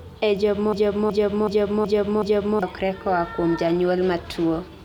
e jomoko, molokre koa kuom janyuol matuwo